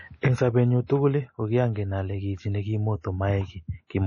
eng sopet nyu tukul kokiangenen ale ki chi nekimoto moae ki kimwa